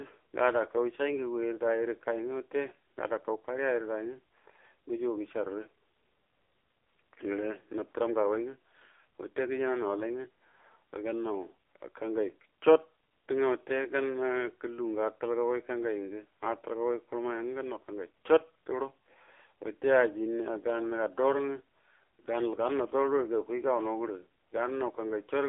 gaidai kau shayo ngagu dugra day gərə kayyan nguwə, ngəwə wate gadau kari ayyay yu dayyan guju gu ciarə gərə nati tvram ngagway ngwə wate gəjə na lay nau alay ngwə, ga gan naw kangay cuot ngwə wate garia lugu atal gagwai kanyay kuru ma yango gannaw kangai cot guəro ajigo aga duwar ngw, gat gannow duwar gərə gakuaty gawnaw gvra gannaw kanngay cot